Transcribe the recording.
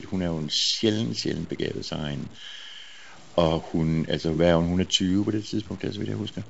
Hun er jo en sjældent, sjældent begavet sangerinde. Og hun, altså hvad er hun, hun er 20 på det tidspunkt, der, så vidt jeg husker.